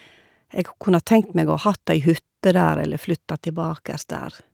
jeg kunne ha tenkt meg å hatt ei hytte der eller flytta tilbake der.